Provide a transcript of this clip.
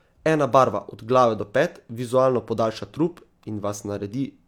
Ena barva od glave do pet vizualno podaljša trup in vas naredi